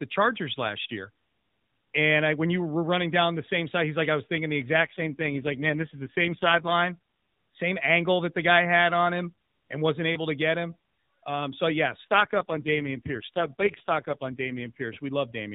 the Chargers last year. And I, when you were running down the same side, he's like, I was thinking the exact same thing. He's like, man, this is the same sideline, same angle that the guy had on him and wasn't able to get him. Um, so yeah, stock up on Dameon Pierce. Stock, big stock up on Dameon Pierce. We love Dameon